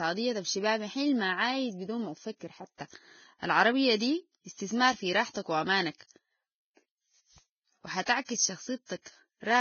واقتصادية تمشي بيها محل ما عايز بدون ما تفكر حتا العربية دي استثمار في راحتك وأمانك وحتعكس شخصيتك